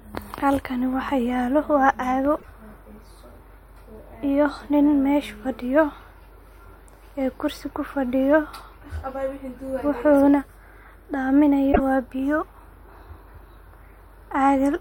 Halkan waxa yelo waa cago iyo nin mesha fadiyo .Kursi kufadiyo wauxuna daminayo waa biyo, cagal